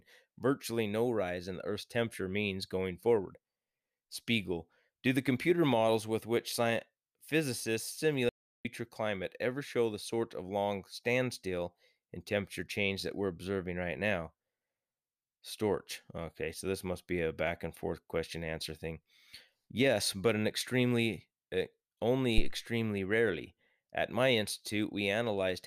virtually no rise in the Earth's temperature means going forward. Spiegel Do the computer models with which science, physicists simulate future climate ever show the sort of long standstill in temperature change that we're observing right now? Storch. Okay, so this must be a back and forth question answer thing. Yes, but an extremely uh, only extremely rarely. At my institute, we analyzed